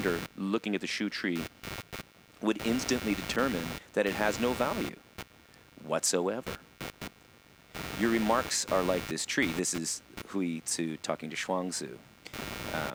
looking at the shoe tree would instantly determine that it has no value whatsoever. Your remarks are like this tree. This is Hui Tzu talking to Zhuangzi. Um,